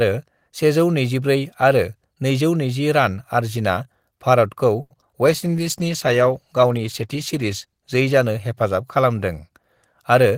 आरो 124 आरो 220 रान आरजिना भारतखौ वेस्तइंदिजनि सायाव गावनि सेथि सिरिज जैजानो हेफाजाब खालामदों, आरो